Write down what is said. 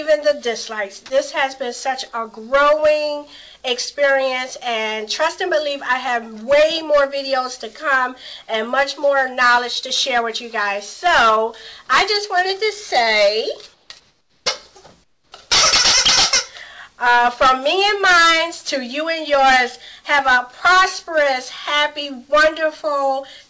even the dislikes. This has been such a growing experience and trust and believe I have way more videos to come and much more knowledge to share with you guys. So I just wanted to say Uh, from me and mine to you and yours, have a prosperous, happy, wonderful